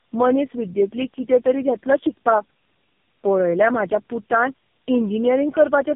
मनीसविद्येंतली कितें तरी घेतलो शिकपाक, पळयल्या म्हाज्या पुतान इंजिनियरिंग करपाचें